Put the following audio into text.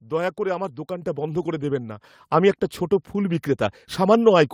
দয়া করে আমার দোকানটা বন্ধ করে দেবেন না। আমি একটা ছোট ফুল বিক্রেতা, সামান্য আয়